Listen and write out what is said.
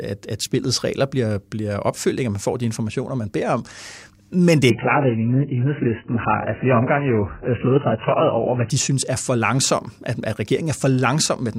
at, at spillets regler bliver, bliver opfyldt, og man får de informationer, man beder om. Men det er klart, at enhedslisten har af flere omgange jo øh, slået sig i tøjet over, hvad de synes er for langsom, at, at regeringen er for langsom med den